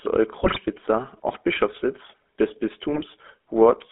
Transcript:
soll Kruszwica auch Bischofssitz des Bistums